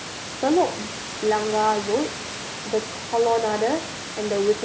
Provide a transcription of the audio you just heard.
Telok Blangah Road The Colonnade and the Wittering